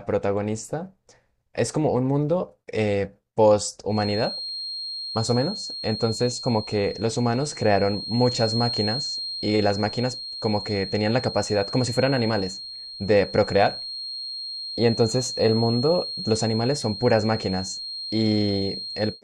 protagonista es como un mundo eh, post-humanidad, más o menos. Entonces, como que los humanos crearon muchas máquinas y las máquinas como que tenían la capacidad, como si fueran animales, de procrear. Y entonces el mundo, los animales son puras máquinas. Y el